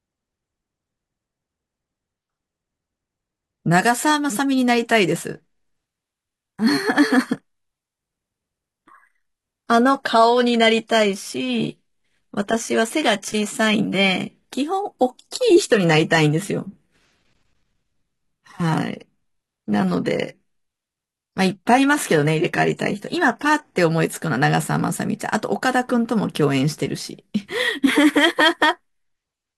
長澤まさみになりたいです。あの顔になりたいし、私は背が小さいんで、基本大きい人になりたいんですよ。はい。なので、まあ、いっぱいいますけどね、入れ替わりたい人。今パーって思いつくのは長澤まさみちゃん。あと岡田くんとも共演してるし。